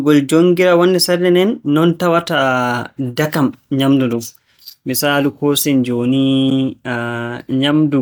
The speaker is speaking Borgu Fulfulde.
ngol jonngiraa wonnde sarde nden, non tawataa dakam nyaamndu ndun. Misaalu kosen jooni nyaamn- nyaamndu